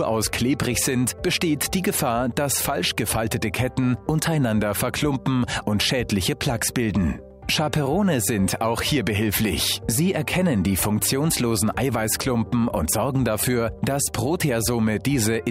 aus klebrig sind, besteht die Gefahr, dass falsch gefaltete Ketten untereinander verklumpen und schädliche Plaques bilden. Chaperone sind auch hier behilflich. Sie erkennen die funktionslosen Eiweißklumpen und sorgen dafür, dass Proteasome diese in